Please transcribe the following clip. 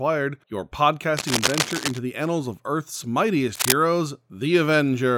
Required, your podcasting adventure into the annals of Earth's mightiest heroes, the